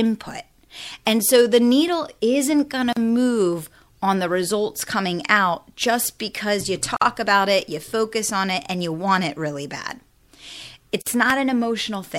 input and so the needle isn't going to move on the results coming out just because you talk about it, you focus on it, and you want it really bad. It's not an emotional thing.